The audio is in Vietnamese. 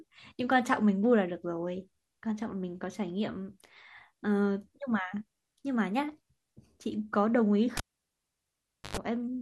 nhưng quan trọng mình vui là được rồi quan trọng là mình có trải nghiệm Ờ, nhưng mà nhưng mà nhá chị có đồng ý kiểu em